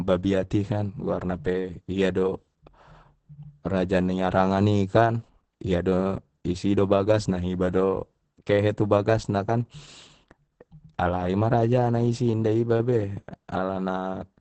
babiat i kan goarna pe hia do, raja ni arangan i kan ia do isi do bagasna iba do kehe tu bagasna kan alai maraja na isi inda iba be alana,